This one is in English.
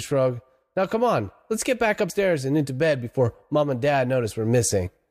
shrug. Now come on, let's get back upstairs and into bed before Mom and Dad notice we're missing.